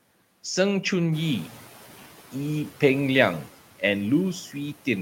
Sng Choon Yee Ee Peng Liang and Lu Suitin